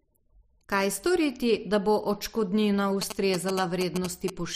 Kaj storiti, da bo odškodnina ustrezala vrednosti